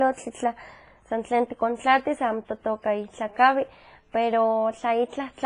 itlah san tlen tikontlatis amo totoka ihtlakawi, pero tla itlah